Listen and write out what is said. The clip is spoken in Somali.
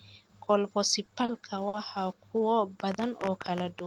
colpocephalka waa kuwo badan oo kala duwan.